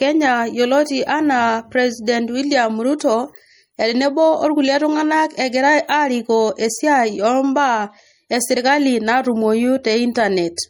Kenya yioloti anaa president William Ruto tenebo orkulie tunganak egira arikoo esiaai esirkali ombaa natumoyu te internet.